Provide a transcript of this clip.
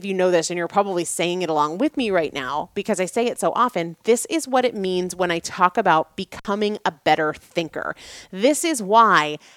of you know this and you're probably saying it along with me right now because I say it so often. This is what it means when I talk about becoming a better thinker. This is why